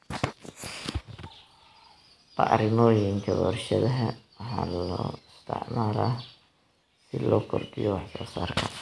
Bacrimiyooyinka warshadaha waxaa loo isticmaalaa si loo kordhiyo waxsoosaarka.